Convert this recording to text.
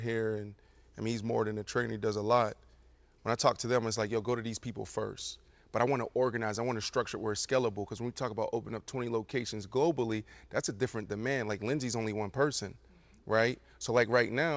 here, and I mean he's more than a trainer; he does a lot. When I talk to them, it's like, yo, go to these people first. But I want to organize. I want to structure where it's scalable. Because when we talk about opening up 20 locations globally, that's a different demand. Like Lindsay's only one person, right? So like right now,